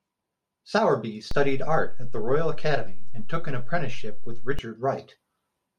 Sowerby studied art at the Royal Academy and took an apprenticeship with Richard Wright.